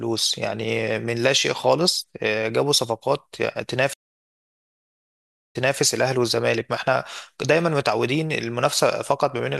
الفلوس يعني من لا شيء خالص آه، جابوا صفقات تنافس الاهلي والزمالك ما احنا دايما متعودين المنافسه فقط ما بين